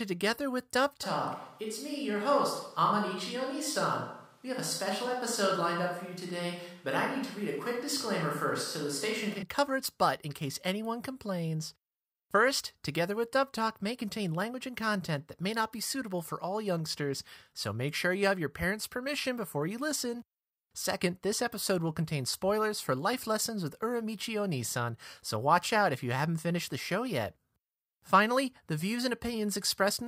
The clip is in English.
to Together with Dub Talk. It's me, your host, Amanichi Onisan. We have a special episode lined up for you today, but I need to read a quick disclaimer first so the station can cover its butt in case anyone complains. First, Together with Dub Talk may contain language and content that may not be suitable for all youngsters, so make sure you have your parents' permission before you listen. Second, this episode will contain spoilers for life lessons with Uramichi Onisan, so watch out if you haven't finished the show yet. Finally, the views and opinions expressed in